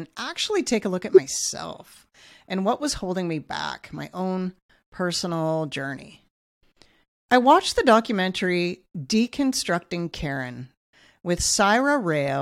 actually take a look at myself and what was holding me back, my own personal journey. I watched the documentary Deconstructing Karen with Saira Rao